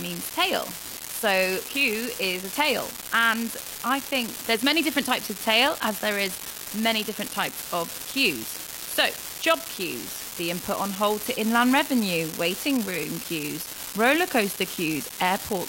means tail. So queue is a tail. And I think there's many different types of tail as there is many different types of queues. So, job queues being put on hold to inland revenue, waiting room queues, roller coaster queues, airport